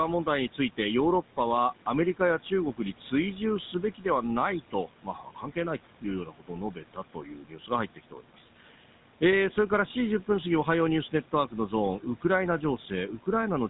湾問題についてヨーロッパはアメリカや中国に追従すべきではないと、まあ、関係ないというようなことを述べたというニュースが入ってきております。えー、それから c 10分過ぎおはようニュースネットワークのゾーンウクライナ情勢ウクライナの